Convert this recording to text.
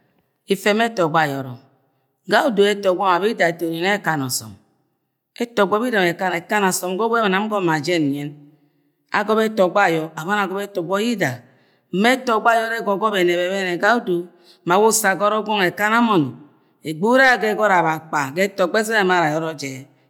ife ma eto ogbo ayoro ga ye odo eto ogbo nwe bi da eto ni ne ekana esom, eto ogba bida ekana ekana ekana asom ga obok ye ma nam ngomo ma jen nyen agobo eto ogbo ayo aboni agobo eto ogbo yida me eto ogbo ayono egogobo eneb ebene ga odo ma we uso agore jiniong ekane moni egbe ura ga egoy-re-abakpa gu eto ogbo